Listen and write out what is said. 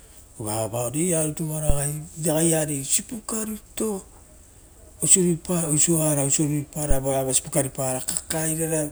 reianitua vaio ragai vo sipu karito osoa ruipapava a sipukari vao kakaereto